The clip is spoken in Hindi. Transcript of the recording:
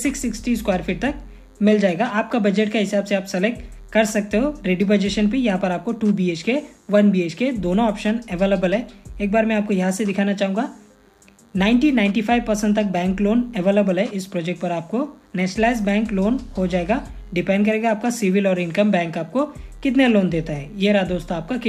सिक्स सिक्सटी स्क्वायर फीट तक मिल जाएगा आपका बजट के हिसाब से आप सेलेक्ट कर सकते हो रेडी पोजिशन पर यहाँ पर आपको two B H K one B H K दोनों ऑप्शन अवेलेबल है एक बार मैं आपको यहाँ से दिखाना चाहूँगा 90 95 परसेंट तक बैंक लोन अवेलेबल है इस प्रोजेक्ट पर आपको नेशनलाइज बैंक लोन हो जाएगा डिपेंड करेगा आपका सिविल और इनकम बैंक आपको कितने लोन देता है ये रहा दोस्तों आपका